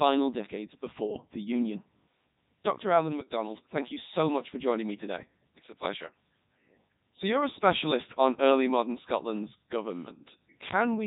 final decades before the Union. Dr. Alan MacDonald, thank you so much for joining me today. It's a pleasure. So you're a specialist on early modern Scotland's government. Can we